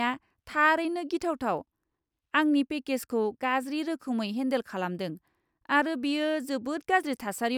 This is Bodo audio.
थारैनो गिथावथाव। आंनि पेकेजखौ गाज्रि रोखोमै हेनदेल खालामदों आरो बेयो जोबोद गाज्रि थासारिआव